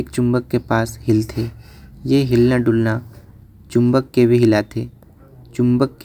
एक चुम्मक के पास हिलते। ए हिलना डुलना चुंबक के भी हिलाते चुंबक